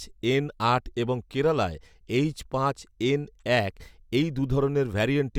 N আট এবং কেরালায় এইচ পাঁচ এন এক, এই দু'ধরনের ভ্যারিয়্যান্টের